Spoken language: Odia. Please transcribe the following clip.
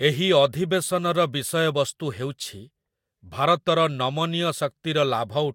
ଏହି ଅଧିବେଶନର ବିଷୟବସ୍ତୁ ହେଉଛି ଭାରତର ନମନୀୟ ଶକ୍ତିର ଲାଭ